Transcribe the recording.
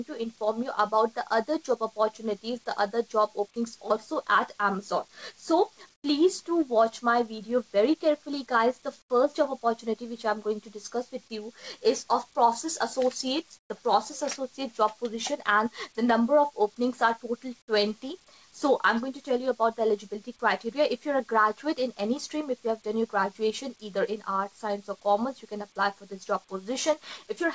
to inform you about the other job opportunities, the other job openings also at Amazon. So, please do watch my video very carefully guys the first job opportunity which i'm going to discuss with you is of process associate the process associate job position and the number of openings are total 20 so i'm going to tell you about the eligibility criteria if you're a graduate in any stream if you have done your graduation either in art science or commerce you can apply for this job position if you're